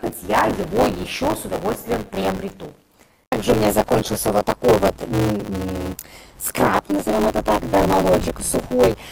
я его еще с удовольствием приобрету. Также у меня закончился вот такой вот скраб, назовем это так, дармолоджик сухой.